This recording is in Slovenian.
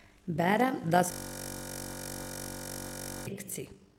Berem, da smo kekci.